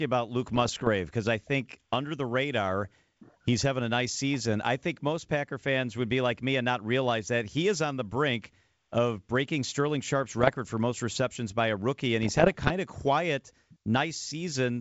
you about Luke Musgrave because I think under the radar, he's having a nice season. I think most Packer fans would be like me and not realize that he is on the brink of breaking Sterling Sharpe's record for most receptions by a rookie, and he's had a kind of quiet, nice season.